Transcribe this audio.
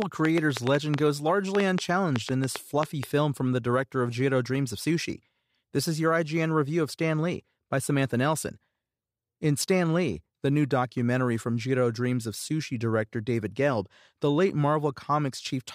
creator's legend goes largely unchallenged in this fluffy film from the director of Jiro Dreams of Sushi. This is your IGN review of Stan Lee by Samantha Nelson. In Stan Lee, the new documentary from Jiro Dreams of Sushi director David Gelb, the late Marvel Comics chief